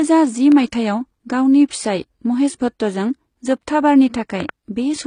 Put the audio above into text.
जि माइथायाव गावनि फिसाइ महेश भट्टजों जोबथा बारनि थाखाय बे